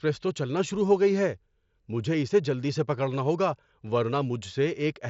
تو چلنا شروع ہو گئی ہے۔ مجھے اسے جلدی سے پکڑنا ہوگا ورنہ مجھ سے ایک